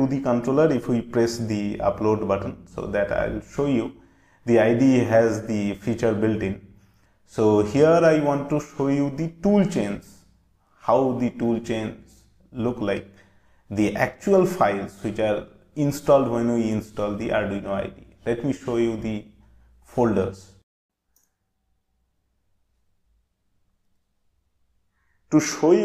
to the controller if we press the upload button. So that I will show you. The IDE has the feature built in. So here I want to show you the tool chains, how the tool chains look like, the actual files which are installed when we install the Arduino IDE. Let me show you the folders. to show you